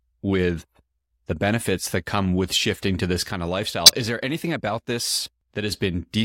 with the benefits that come with shifting to this kind of lifestyle. Is there anything about this that has been